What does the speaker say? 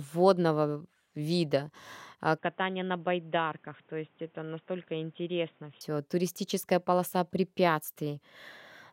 водного вида, а, катание на байдарках, то есть это настолько интересно все, туристическая полоса препятствий.